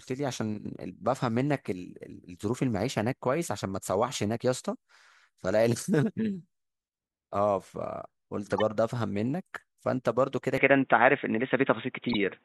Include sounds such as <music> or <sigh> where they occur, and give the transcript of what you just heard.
لي عشان ال- بفهم منك ال- ال- الظروف المعيشه هناك كويس عشان ما تسوحش هناك يا اسطى فلاقي ال- <laughs> اه فقلت برضه افهم منك فانت برضه كده كده انت عارف ان لسه في تفاصيل كتير